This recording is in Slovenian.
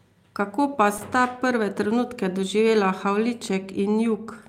Kako pa sta prve trenutke doživela Havliček in Jug?